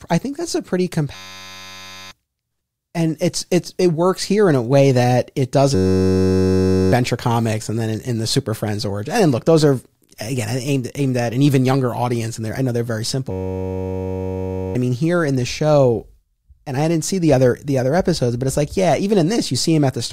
I think that's a pretty compelling and it's it's it works here in a way that it doesn't. adventure comics, and then in, in the Super Friends origin. And look, those are again aimed aimed at an even younger audience, and they're I know they're very simple, I mean, here in the show, and I didn't see the other the other episodes, but it's like yeah, even in this, you see him at the